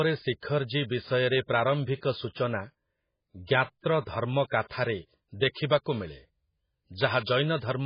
ଶିଖର୍‌ଜୀ ବିଷୟରେ ପ୍ରାରମ୍ଭିକ ସୂଚନା 'ଜ୍ଞାତ୍ରଧର୍ମକାଥା'ରେ ଦେଖିବାକୁ ମିଳେ, ଯାହା ଜୈନଧର୍ମର